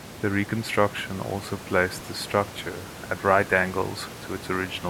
The reconstruction also placed the structure at right angles to its original